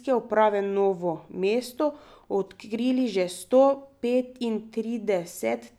uprave Novo mesto odkrili že sto petintrideset